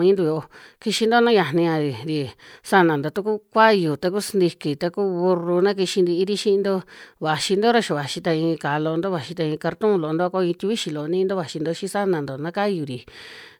mintu yo'o kixinto na yiani ña ri sananto ta ku kuayu, taku sintiki, taku burru na kixi ntiiri xiinto, vaxinto ra xia vaxi ta iin kaá loo nto vaxi ta iin carton loo nto, a ko iin tivixi loo ninto vaxinto xii sananto na kayuri